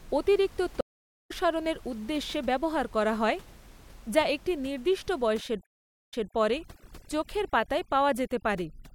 অতিরিক্ত অপসারণের উদ্দেশ্যে ব্যবহার করা হয় যা একটি নির্দিষ্ট বয়সের পরে চোখের পাতায় পাওয়া যেতে পারে।